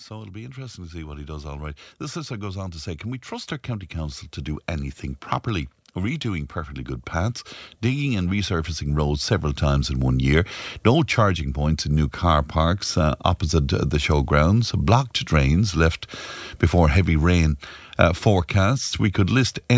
so it'll be interesting to see what he does. All right. The sister goes on to say, "Can we trust our county council to do anything properly? redoing perfectly good paths, digging and resurfacing roads several times in one year, no charging points in new car parks uh, opposite uh, the showgrounds, blocked drains left before heavy rain. Uh, forecasts. We could list